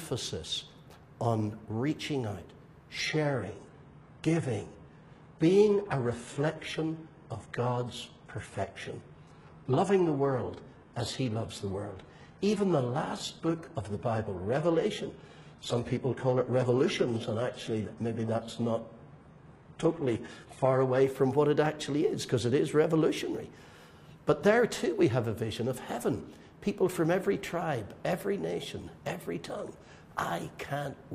emphasis on reaching out, sharing, giving, being a reflection of God's perfection, loving the world as he loves the world. Even the last book of the Bible, Revelation, some people call it revolutions, and actually, maybe that's not totally far away from what it actually is, because it is revolutionary. But there too, we have a vision of heaven. People from every tribe, every nation, every tongue. I can't